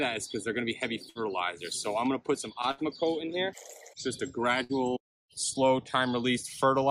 that is because they're gonna be heavy fertilizers. So I'm gonna put some Osmocote in here. It's just a gradual, slow time release